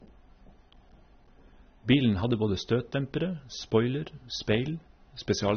Bilen hadde både støtdempere, spoiler, speil, spesialsydd